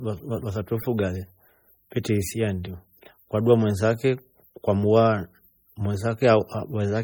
vasa twefuga vetre hisia ndio, ukadua mwensake ukamuwaa wensake